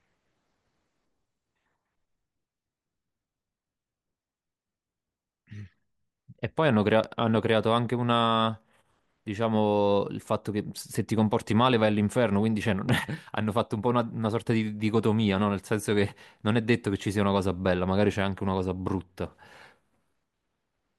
E poi hanno, crea- hanno creato anche una, diciamo, il fatto che se ti comporti male vai all'inferno, quindi cioè, non- hanno fatto un po' una, una sorta di dicotomia, no? Nel senso che non è detto che ci sia una cosa bella, magari c'è anche una cosa brutta.